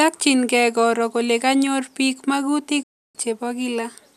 Takchinkei koro kole kanyor piik magutik che po kila